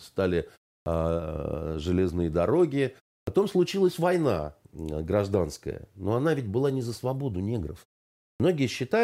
стали э, железные дороги, потом случилась война а, гражданская, но она ведь была не за свободу негров, Многие считают,